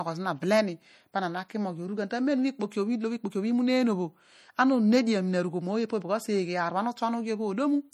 nava beleni pana naki moghi orughan, temen obho ikpoki bho imuneen bho, kpoki ilo ikpoki bho imuneen bho, ana onedio amina arughom ooy opo bho aar bho adigh bho keghe aar bho ana utuan usi bho olo mu